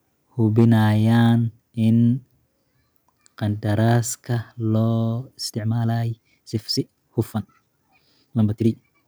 hubinaya in kharashaadka loo isticmaalay si hufan.